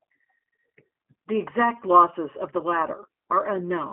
The exact losses of the latter are unknown